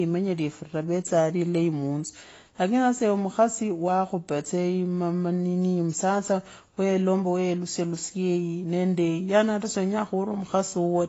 lirenye lyfe lilavatanga lilie munzu lakini sasa ewe amukhasi wakhupa tsaa yee yenini nusatse wayelomba wayelusya lusya yeeri nende yii yaani ata so wenyee khuruma mukhui wuuwo